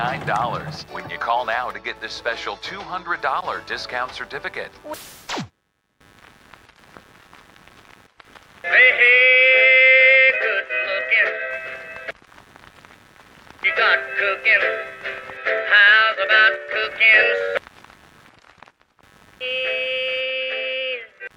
when you call now to get this special $200 discount certificate. You got cooking. How's about cooking?